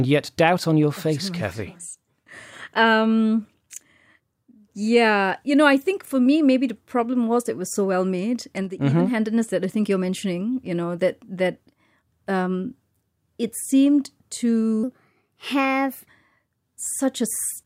yet, doubt on your face, Kathy. Um, yeah, you know, I think for me, maybe the problem was it was so well made, and the mm-hmm. even-handedness that I think you're mentioning. You know that that um, it seemed to have such a